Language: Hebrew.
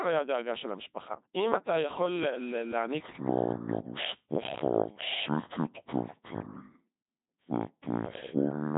הרי הדאגה של המשפחה? אם אתה יכול להעניק למשפחה שקט כלכלי ואתה יכול